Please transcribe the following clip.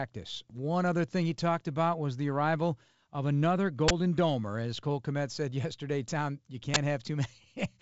practice. One other thing he talked about was the arrival of another Golden Domer, as Cole Kmet said yesterday. Tom, you can't have too many.